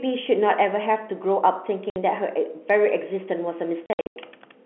P should not ever have to grow up thinking that her very existence was a mistake